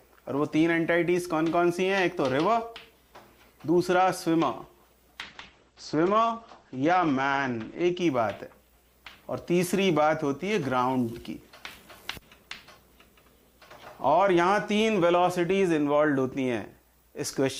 और वो तीन एंटाइटीज़ कौन कौन सी हैं एक तो रिवर दूसरा स्विमर स्विमर या मैन एक ही बात है और तीसरी बात होती है ग्राउंड की और यहाँ तीन वेलोसिटीज़ इन्वॉल्व होती हैं इस क्वेश्चन